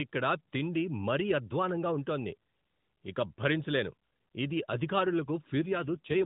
ఇక్కడ తిండి మరీ అద్ద్వాన్నంగా ఉంటోంది. ఇక భరించలేను, ఇది అధికారులకు ఫిర్యాదు